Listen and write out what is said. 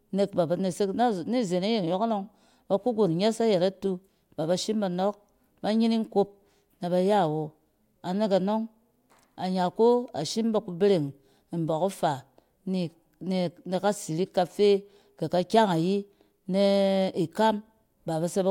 nek b aba nesek, ni zen iyeng yͻknͻng ba kugon nyɛs nayet atu baba shim ba nͻͻk banyining kob na bayawo. A tek anͻng, anyako a shim ba ku bereng nbͻk ifa ni-nɛ kasirik kafe kɛ kakyang ayi nɛ ikam ba batsɛ